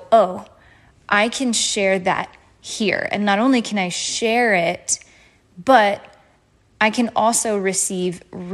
oh, I can share that here. And not only can I share it, but I can also receive